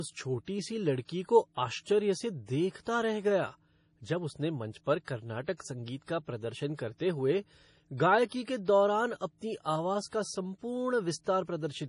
छोटी सी लड़की को आश्चर्य से देखता रह गया जब उसने मंच पर कर्नाटक संगीत का प्रदर्शन करते हुए गायकी के दौरान अपनी आवाज का संपूर्ण विस्तार प्रदर्शित